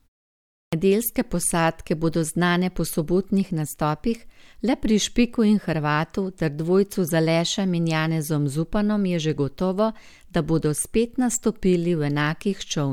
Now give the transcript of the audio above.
Nedeljske posadke bodo znane po sobotnih nastopih, le pri Špiku in Hrvatu ter dvojcu z Alešem in Janezom Zupanom je že gotovo, da bodo spet nastopili v enakih